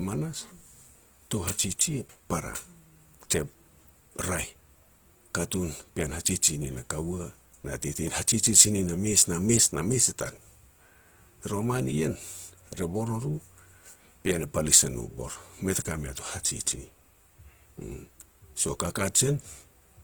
Manas tou hajiji e para, je raeh, katun, pean, hajiji nin a kaua na tete. Hajiji min a mes, na mes, na mes i tanou. Roman ien, re bor o ru, pean e palis e nu bor, mei ta ka mea tu hajiji, uum. So ka kajen,